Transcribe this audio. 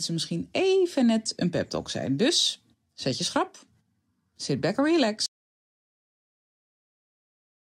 misschien even net een pep talk zijn. Dus zet je schrap, sit back and relax